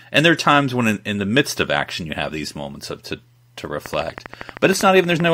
and there are times when in, in the midst of action you have these moments of, to to reflect. But it's not even there's no